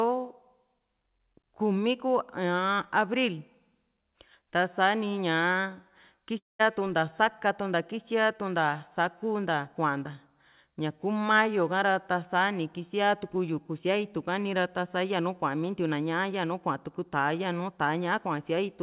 yó´o kumi ku ñaa abril tasani ñaa kisiatunta sakatunta kisiatunta sakuu nta kuanta ñaku mayo kara tasani kisia tuku yuku síaa itu ka nira ta´sa ya nu kuamintiu na ñá´a yanu kuatu tá´a yanu tá´a ñá´a kua síaa itu